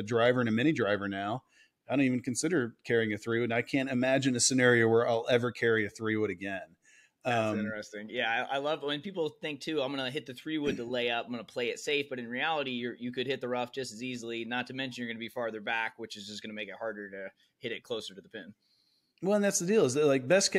driver and a mini driver now. I don't even consider carrying a three wood. I can't imagine a scenario where I'll ever carry a three wood again. That's um, interesting. Yeah, I, I, love when people think too. I'm gonna hit the three wood to lay up. I'm gonna play it safe, but in reality, you you could hit the rough just as easily. Not to mention you're gonna be farther back, which is just gonna make it harder to hit it closer to the pin. Well, and that's the deal is that like best